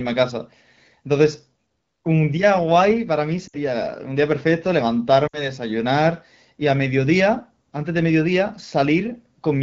misma casa. Entonces, un día guay para mí sería un día perfecto, levantarme, desayunar y a mediodía, antes de mediodía, salir con